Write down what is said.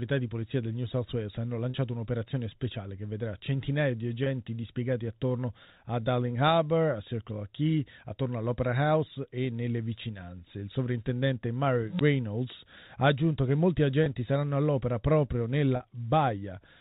di polizia del New South Wales hanno lanciato un'operazione speciale che vedrà centinaia di agenti dispiegati attorno a Darling Harbour, a Circular Key, attorno all'Opera House e nelle vicinanze. Il sovrintendente Murray Reynolds ha aggiunto che molti agenti saranno all'opera proprio nella baia